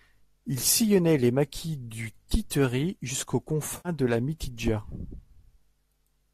Il sillonnait les maquis du Titteri jusqu'aux confins de la Mitidja.